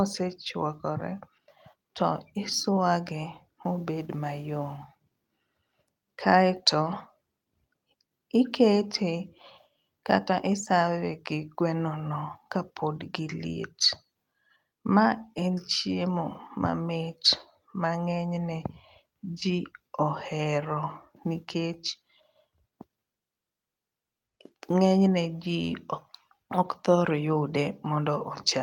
Kosechuakore to isuage mobed mayom kae to ikete kata i serve[ gi gwenono kapod giliet. Ma en chiemo mamit ma ng'enyne jii ohero nikech ng'enyne jii okthor yude mondo